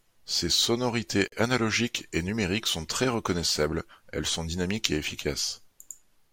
Ses sonorités analogiques et numériques sont très reconnaissables, elles sont dynamiques et efficaces.